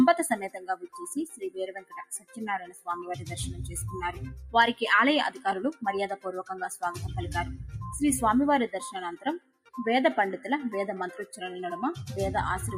దంపత సమేతంగా వచ్చేసి శ్రీ వెంకట సత్యనారాయణ స్వామి వారి దర్శనం చేసుకున్నారు వారికి ఆలయ అధికారులు మర్యాదపూర్వకంగా స్వాగతం పలికారు శ్రీ స్వామివారి దర్శనానంతరం వేద పండితుల వేద మంత్రోచ్చరణల నడుమ వేద ఆశీర్వాద